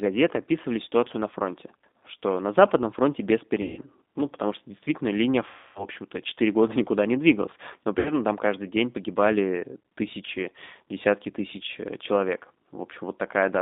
газет описывали ситуацию на фронте что на Западном фронте без перемен. Ну, потому что действительно линия общем-то, 4 года никуда не двигалась. Но при этом там каждый день погибали тысячи, десятки тысяч э, человек. В общем, вот такая, да,